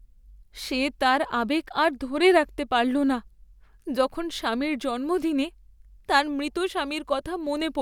সে তার আবেগ আর ধরে রাখতে পারল না, যখন স্বামীর জন্মদিনে তার মৃত স্বামীর কথা মনে